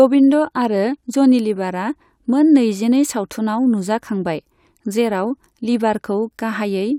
गबिन्द आरो ज'नि लिबारआ मोन नैजिनै सावथुनाव नुजाखांबाय, जेराव लिबारखौ गाहायै